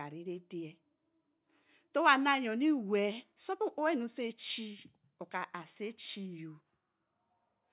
gari re deer ntewa now-oh, sabi or ɛnu ɛchi oka ae si ɛchi-oh